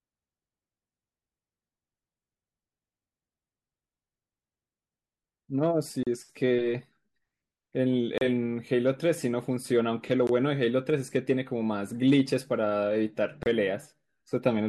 No, sí, es que El, en Halo 3 sí no funciona, aunque lo bueno de Halo 3 es que tiene como más glitches para evitar peleas. Eso también es